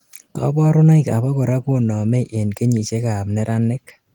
kaborunoik abakora konomei en kenyisiek ab neranik